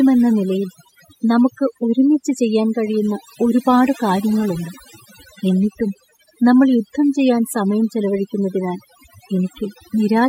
നിലയിൽ നമുക്ക് ഒരുമിച്ച് ചെയ്യാൻ കഴിയുന്ന ഒരുപാട് കാര്യങ്ങളുണ്ട്, എന്നിട്ടും നമ്മള്‍ യുദ്ധം ചെയ്യാൻ സമയം ചെലവഴിക്കുന്നതിനാൽ എനിക്ക് നിരാശ